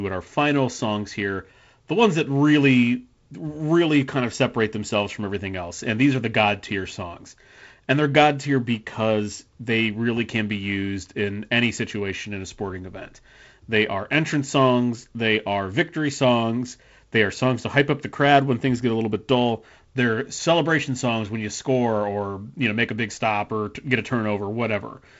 it. Our final songs here, the ones that really really kind of separate themselves from everything else. And these are the god tier songs. And they're god tier because they really can be used in any situation in a sporting event. They are entrance songs, they are victory songs, they are songs to hype up the crowd when things get a little bit dull. They're celebration songs when you score or you know make a big stop or t- get a turnover, whatever.